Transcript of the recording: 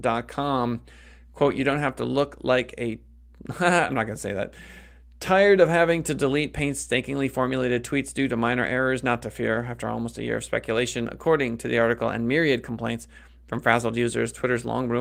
quote, you don't have to look like a, I'm not going to say that. Tired of having to delete painstakingly formulated tweets due to minor errors, not to fear, after almost a year of speculation, according to the article, and myriad complaints from frazzled users, Twitter's long